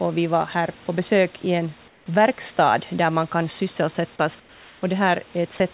Och vi var här på besök i en verkstad där man kan sysselsättas. Och det här är ett sätt